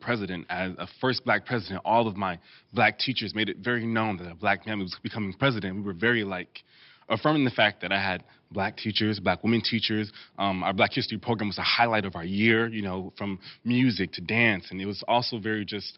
president as a first black president, all of my black teachers made it very known that a black man was becoming president. We were very like, affirming the fact that I had black teachers, black women teachers. Um, our Black History program was a highlight of our year, you know, from music to dance. And it was also very just,